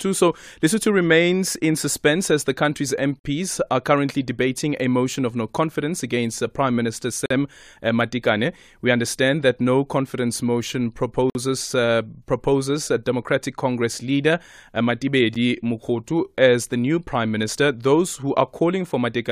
So, Lesotho remains in suspense as the country's MPs are currently debating a motion of no confidence against uh, Prime Minister Sam uh, Matekane. We understand that no confidence motion proposes uh, proposes a Democratic Congress leader uh, Mathibeli Mokhothu as the new Prime Minister. Those who are calling for Matekane's